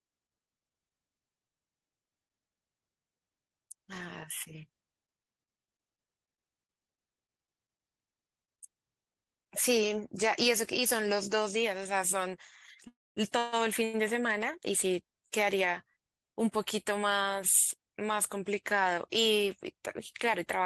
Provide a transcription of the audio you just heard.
Ah, sí. Sí, ya, y eso, que- y son los dos días, o sea, son l- todo el fin de semana y sí quedaría un poquito más, más complicado. Y, y tra- y claro, y